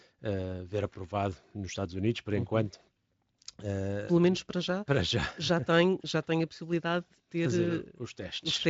uh, ver aprovado nos Estados Unidos, por uhum. enquanto, Uh, Pelo menos para já, para já. Já, tem, já tem a possibilidade de ter Fazer os testes, os